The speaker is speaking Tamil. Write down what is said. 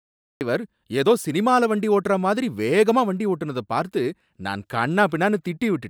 டிரைவர் ஏதோ சினிமால வண்டி ஒட்டுற மாதிரி வேகமா வண்டி ஒட்டுனத பார்த்து நான் கன்னாபின்னானு திட்டி விட்டுட்டேன்